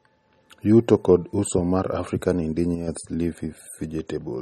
yuto kod uso mar African Indigenous Leafy Vegetables